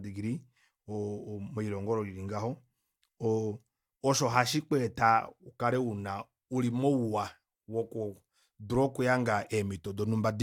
degree melihongo olo lili ngaho oo osho hashi kweeta ukale una uli mouwa woku dula okuhanga eemito donumba